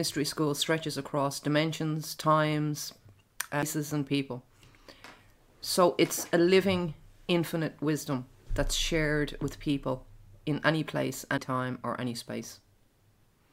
mystery school stretches across dimensions, times, uh, places, and people. So it's a living, infinite wisdom that's shared with people in any place, any time, or any space.